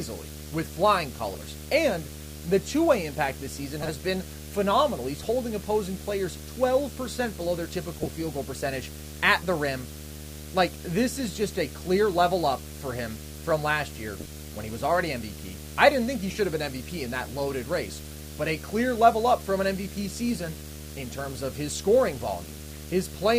easily with flying colors. And the two way impact this season has been phenomenal. He's holding opposing players 12% below their typical field goal percentage at the rim. Like, this is just a clear level up for him from last year when he was already MVP. I didn't think he should have been MVP in that loaded race, but a clear level up from an MVP season in terms of his scoring volume, his